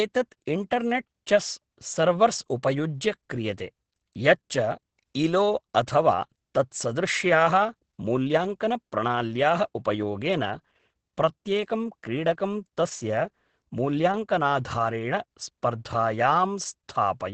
एतत् internet chess servers उपयुज्य क्रियते, यच्च इलो अथवा तत्सदृश्याः मूल्याङ्कनप्रणाल्याः उपयोगेन, प्रत्येकं क्रीडकं तस्य मूल्याङकनाधारेण स्पर्धायां स्थापयन्ति।